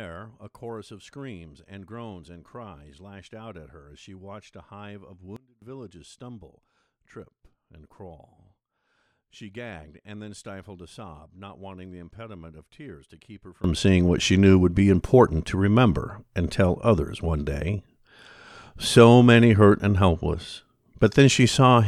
There, a chorus of screams and groans and cries lashed out at her as she watched a hive of wounded villages stumble, trip, and crawl. She gagged and then stifled a sob, not wanting the impediment of tears to keep her from seeing what she knew would be important to remember and tell others one day. So many hurt and helpless. But then she saw